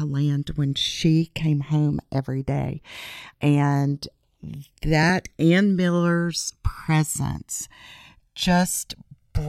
land when she came home every day. And that Anne Miller's presence just